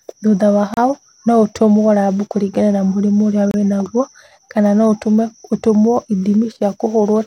Thũtha wa hau, mũndũ no atũmwo lab, kũringana na mũrimũ ũrĩa wĩnaguo. Na no ũtũmwo ithimi ta cia